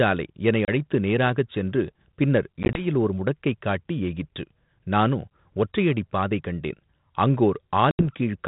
சாலை எனை அழைத்து நேராகச் சென்று பின்னர் இடையிலோர் முடக்கைக் காட்டி ஏகிற்று நானோ ஒற்றை அடிப்பாதை கண்டேன் அங்கோர் ஆலின்கீழ்க்